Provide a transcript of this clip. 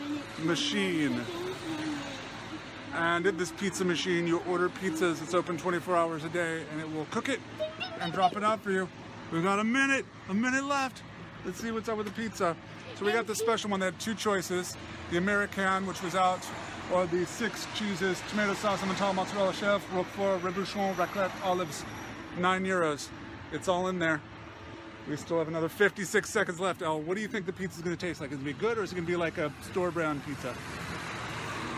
machine. And at this pizza machine, you order pizzas. It's open 24 hours a day, and it will cook it and drop it out for you. We've got a minute, a minute left. Let's see what's up with the pizza. So we got the special one that had two choices. The American, which was out, or the six cheeses, tomato sauce, emmental, mozzarella, chèvre, roquefort, reblochon, raclette, olives, nine euros. It's all in there. We still have another 56 seconds left. Al, what do you think the pizza's gonna taste like? Is it gonna be good or is it gonna be like a store brand pizza?